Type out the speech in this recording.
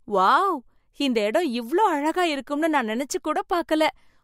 Wow! இந்த இடம் இவ்வளவு அழகா இருக்கும்னு நான் நினைச்சு கூட பார்க்கல.